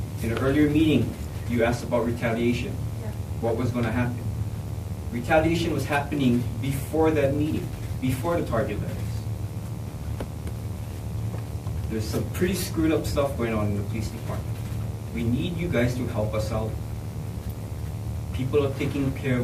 In an earlier meeting, you asked about retaliation. Yeah. What was going to happen? Retaliation was happening before that meeting before the target letters. There's some pretty screwed up stuff going on in the police department. We need you guys to help us out. People are taking care of